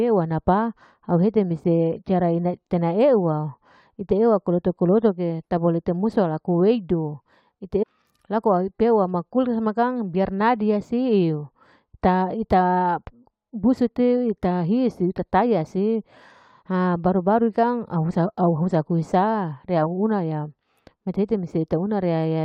pe wanapa, au hete mese cara ina itena e'ewa, ite ewa kloto-kloto ke ta bole temusa laku weudu, ite laku aipeu ama kulkas ma kang biar nadi usiu, busute hisuasa taya, ha baru-baru kang, au husa-au husa kuisa ria una ya, mete hete mese teuna riya